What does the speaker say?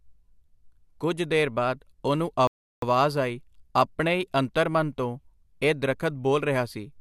ਕੁਝ ਦੇਰ ਬਾਅਦ ਉਹਨੂੰ ਆਵਾਜ਼ ਆਈ, ਆਪਣੇ ਈ ਅੰਤਰਮਨ ਤੋਂ, ਇਹ ਦਰਖ਼ਤ ਬੋਲ ਰਿਹਾ ਸੀ .